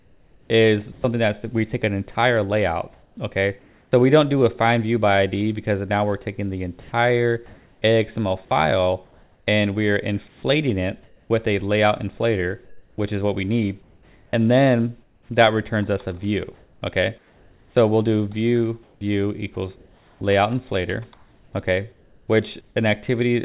is something that's we take an entire layout, okay? So we don't do a find view by ID because now we're taking the entire XML file and we're inflating it with a layout inflator, which is what we need. And then that returns us a view, okay? So we'll do view view equals layout inflator, okay? Which an activity